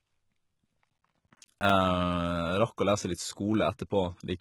Jeg rakk å lese litt skole etterpå